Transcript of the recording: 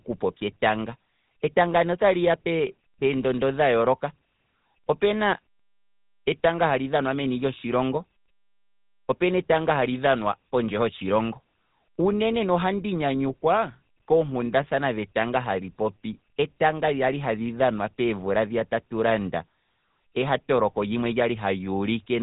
oku popya etanga, etanga ne otali ya ne pe- peendondo dha yooloka, opena etanga hali dhanwa meni lotshilongo, opena etanga hali dhanwa pondje ho tshilongo, uunene ne ohandi nyanyukwa koonkundaathana hali popi etanga lali hali dhanwa peevula dhiya tatu landa ehatoloko limwe lyali haluulike